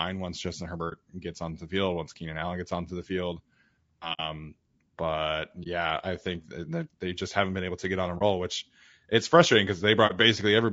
once Justin Herbert gets onto the field, once Keenan Allen gets onto the field. Um, but yeah, I think that they just haven't been able to get on a roll, which it's frustrating because they brought basically everybody